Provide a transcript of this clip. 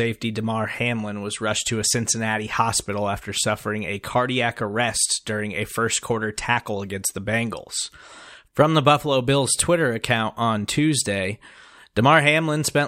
safety Damar Hamlin was rushed to a Cincinnati hospital after suffering a cardiac arrest during a first quarter tackle against the Bengals. From the Buffalo Bills Twitter account on Tuesday, Damar Hamlin spent